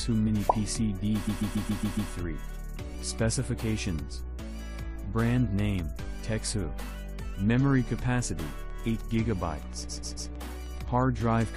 Mini PC D3. Specifications. Brand name, TexHoo. Memory capacity, 8GB. Hard drive